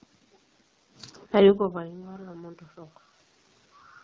airuko peyie aingua ilom torok